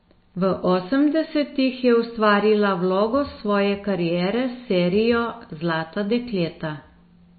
V osemdesetih je ustvarila vlogo svoje kariere s serijo Zlata dekleta.